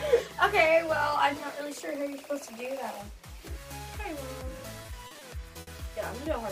okay, well, I'm not really sure how you're supposed to do that one. Hi, Mom. Yeah, I'm gonna do a hard